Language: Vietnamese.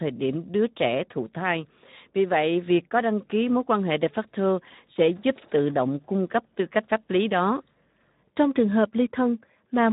thời điểm đứa trẻ thụ thai. Vì vậy, việc có đăng ký mối quan hệ de facto sẽ giúp tự động cung cấp tư cách pháp lý đó. Trong trường hợp ly thân mà